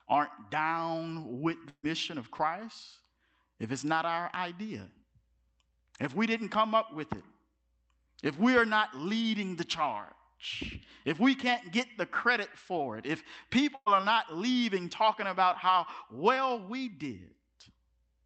aren't down with the mission of Christ if it's not our idea, if we didn't come up with it, if we are not leading the charge much, if we can't get the credit for it, if people are not leaving talking about how well we did,